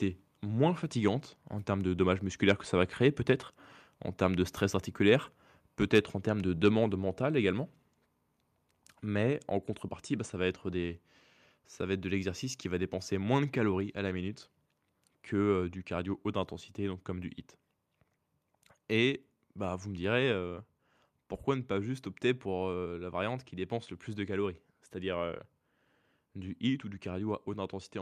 moins fatigante en termes de dommages musculaires que ça va créer, peut-être, en termes de stress articulaire, peut-être en termes de demande mentale également. Mais en contrepartie, bah, ça va être des, ça va être de l'exercice qui va dépenser moins de calories à la minute que euh, du cardio haute intensité, donc comme du hit Et bah vous me direz euh, pourquoi ne pas juste opter pour euh, la variante qui dépense le plus de calories, c'est-à-dire du hit ou du cardio à haute intensité